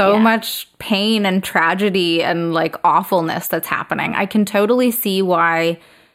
yeah. much pain and tragedy and like awfulness that's happening. I can totally see why